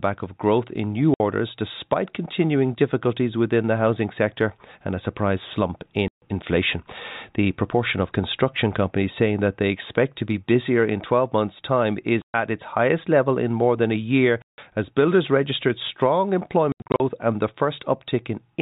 back of growth in new orders, despite continuing difficulties within the housing sector and a surprise slump in inflation. The proportion of construction companies saying that they expect to be busier in 12 months' time is at its highest level in more than a year, as builders registered strong employment growth and the first uptick uptick in